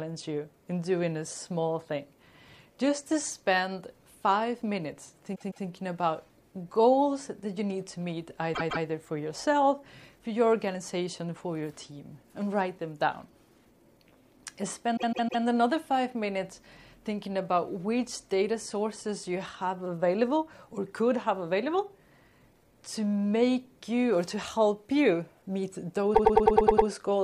challenge you in doing a small thing. Just to spend five minutes thinking about goals that you need to meet either for yourself, for your organization, for your team, and write them down. spend another five minutes thinking about which data sources you have available or could have available to make you or to help you meet those goals